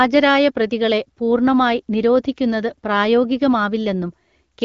ഹാജരായ പ്രതികളെ പൂർണമായി നിരോധിക്കുന്നതു പ്രായോഗികമാവില്ലെന്നും